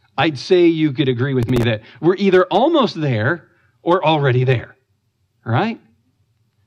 I'd say you could agree with me that we're either almost there or already there, right?